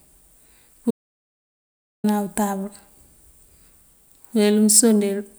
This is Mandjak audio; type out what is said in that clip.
pur untabël. Kawel usondel